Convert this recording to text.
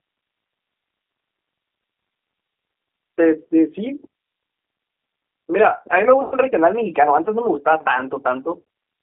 desde sí. Mira, a mí me gusta el regional mexicano, antes no me gustaba tanto, tanto.